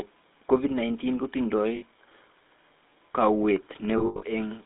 Covid-19 kotindoi kauwet neo eng